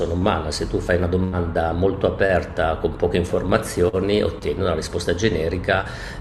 umana. Se tu fai una domanda molto aperta, con poche informazioni, ottieni una risposta generica,